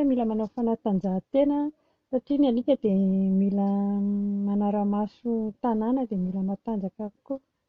no mila manao fanatanjahan-tena satria ny alika dia mila manara-maso tanàna dia mila matanjaka koa.